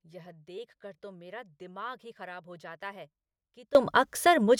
यह देखकर तो मेरा दिमाग ही खराब हो जाता है कि तुम अक्सर